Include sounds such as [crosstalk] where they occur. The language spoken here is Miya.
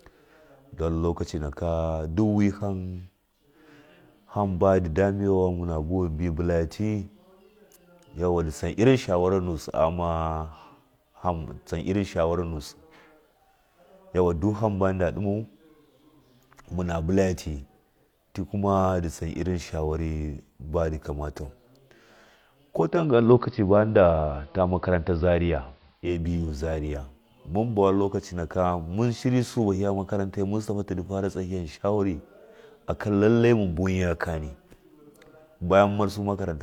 don lokaci nakandu wiham hamba ndɨdamɚwan muna buwun mun bulaga [noise] ti gauwa ndɨ tsan trin shawara nusi aghama hamba di esan irin shawawara nuji yauwa duk hamba da munda ɗiman muna bulagati kuma nditson irin shawara badikamatau ko tengan lokaci bamunda makarate zariya a. B. U, zariya mun bowan lokaci naka mu shiryasu bahiya makaratai mustapha tidi tson shawari aka kiki mun buwun yikakani ba musu makarataka